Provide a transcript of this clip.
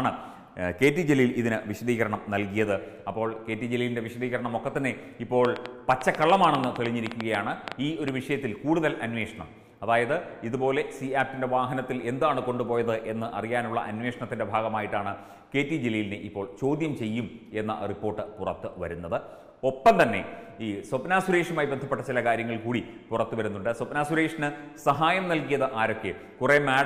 K T Jaleel ഇതിന് വിശദീകരണം നൽകിയത് അപ്പോൾ കെ ടി ജലീലിൻ്റെ വിശദീകരണം ഒക്കെ തന്നെ ഇപ്പോൾ പച്ചക്കള്ളമാണെന്ന് തെളിഞ്ഞിരിക്കുകയാണ് ഈ ഒരു വിഷയത്തിൽ കൂടുതൽ അന്വേഷണം അതായത് ഇതുപോലെ സി ആപ്റ്റിൻ്റെ വാഹനത്തിൽ എന്താണ് കൊണ്ടുപോയത് എന്ന് അറിയാനുള്ള അന്വേഷണത്തിൻ്റെ ഭാഗമായിട്ടാണ് കെ ടി ജലീലിനെ ഇപ്പോൾ ചോദ്യം ചെയ്യും എന്ന റിപ്പോർട്ട് പുറത്ത് വരുന്നത് ഒപ്പം തന്നെ ഈ സ്വപ്ന സുരേഷുമായി ബന്ധപ്പെട്ട ചില കാര്യങ്ങൾ കൂടി പുറത്തു വരുന്നുണ്ട് സ്വപ്ന സുരേഷിന് സഹായം നൽകിയത് ആരൊക്കെ കുറേ